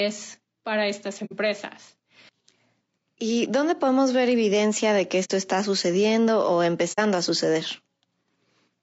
para estas empresas. ¿Y dónde podemos ver evidencia de que esto está sucediendo o empezando a suceder?